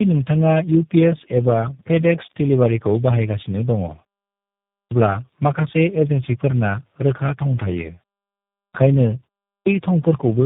नोंथाङा UPS एबा FedEx डिलीवरीखौ बाहायगासिनो दङ', अब्ला माखासे एजेनसिफोरना रोखा थं थायो, ओंखायनो थंफोरखौबो